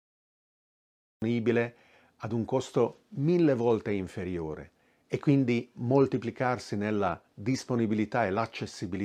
disponibile ad un costo mille volte inferiore e quindi moltiplicarsi nella disponibilità e l'accessibilità